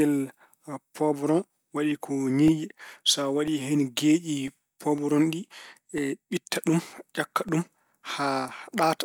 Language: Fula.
powron waɗi ko ñiiƴe. Sa waɗi hen geeƴi powron ɗi, ɓitta ɗum, ƴakka ɗum haa ɗaata.